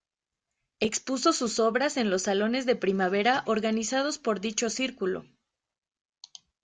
Expuso sus obras en los Salones de Primavera organizados por dicho Círculo.